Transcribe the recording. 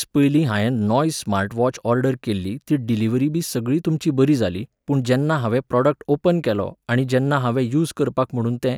पयलीं हायेन Noise smart watch order केल्ली ती डिलिव्हरीबी सगळी तुमची बरी जाली, पूण जेन्ना हांवें प्रॉडक्ट ओपन केलो आनी जेन्ना हांवें यूज करपाक म्हणून तें